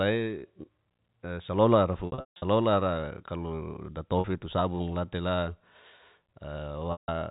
salolara fua, salolara kalo datofu tu sabung latela